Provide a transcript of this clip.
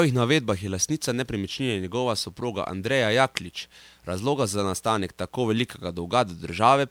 navedbah je lastnica nepremičnine njegova soproga Andreja Jaklič, razloga za nastanek tako velikega dolga do države